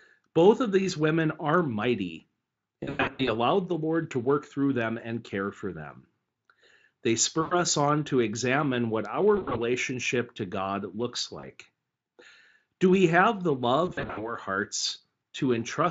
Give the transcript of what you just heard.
Both of these women are mighty in that they allowed the Lord to work through them and care for them. They spur us on to examine what our relationship to God looks like. Do we have the love in our hearts to entrust